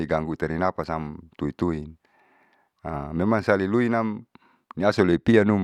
di ganggu terinapasam tuituin. memang saliluinam niasa oleh pianuma